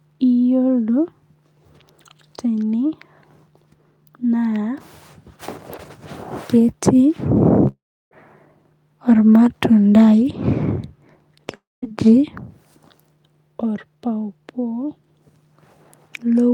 Iyiolo tene naa ketii olmatundai loji olpaipai